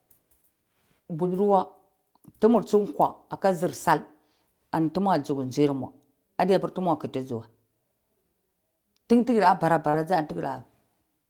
budurwa tumur tsun kwa aka zirsau antu ma dzugveizirmue adiyapir tuma kidijiwai tun tigira bara bara dzi antigabara